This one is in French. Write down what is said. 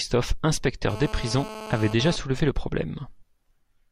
inspecteur des prisons, avait déjà soulevé le problème.